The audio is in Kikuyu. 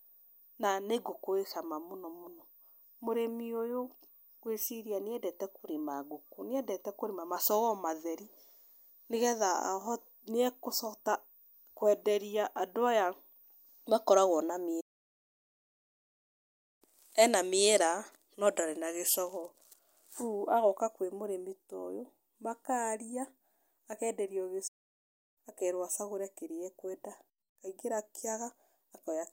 na nĩ ngũkũ ĩĩ cama mũno. Mũrĩmi ũyũ, ngwĩciria nĩ endete kũrĩma ngũkũ, nĩ endete kũrĩma macogoo matheri nĩgetha ahote nĩ egũcoka kwenderia andũ aya makoragwo na mĩera. ena mĩera, no ndarĩ na gĩcogoo, rĩu agoka kwĩ mũrĩmi ta ũyũ, makaria, agenderio gĩcogoo akerwo acagũre kĩrĩa ekwenda akaingĩra kĩaga, akoya.